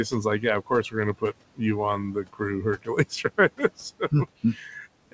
Jason's like, "Yeah, of course we're going to put you on the crew, Hercules." so,